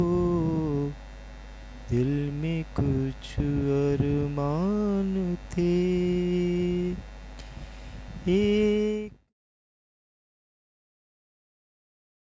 दिल में कुछ अरमान थे एक तरफ